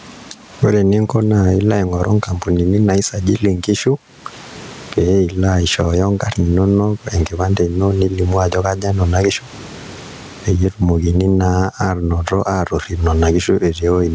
Ore eninko naa ilo aing'oru nkampunini naisajili nkishu pee ilo aishooyo nkarn inonok, enkipande ino nilimu ajo kaja nena kishu peyie etumokini naa aanoto aatorrip nena kishu etii ewuei